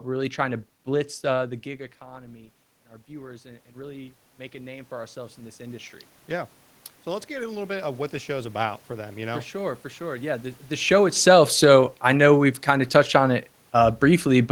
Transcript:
we're really trying to blitz uh, the gig economy and our viewers and, and really make a name for ourselves in this industry. Yeah. So let's get in a little bit of what the show's about for them, you know? For sure, for sure. Yeah, the, the show itself. So I know we've kind of touched on it uh, briefly, but